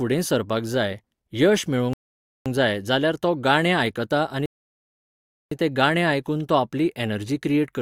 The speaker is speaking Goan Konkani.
फुडें सरपाक जाय, यश मेळोवंक जाय जाल्यार तो गाणें आयकता आनी तें गाणें आयकून तो आपली ऍनर्जी क्रियेट